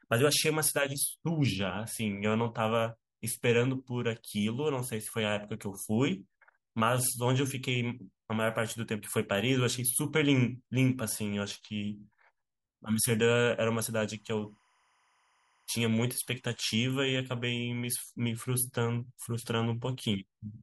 Mas eu achei uma cidade suja, assim. Eu não estava esperando por aquilo. eu Não sei se foi a época que eu fui, mas onde eu fiquei a maior parte do tempo que foi Paris, eu achei super lim- limpa, assim. Eu acho que Amsterdã era uma cidade que eu tinha muita expectativa e acabei me, me frustrando, frustrando um pouquinho.